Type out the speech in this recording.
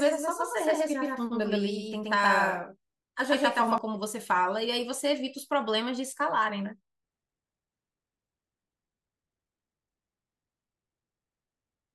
vezes é só você respirar fundo ali e tentar ajeitar a forma como você fala, e aí você evita os problemas de escalarem, né?